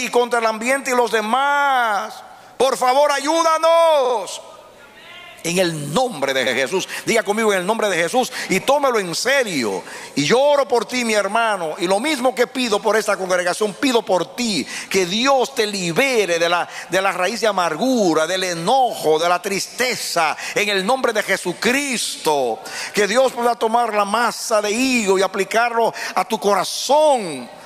y contra el ambiente y los demás. Por favor, ayúdanos en el nombre de Jesús. Diga conmigo en el nombre de Jesús y tómelo en serio. Y yo oro por ti, mi hermano. Y lo mismo que pido por esta congregación, pido por ti. Que Dios te libere de la, de la raíz de amargura, del enojo, de la tristeza. En el nombre de Jesucristo. Que Dios pueda tomar la masa de higo y aplicarlo a tu corazón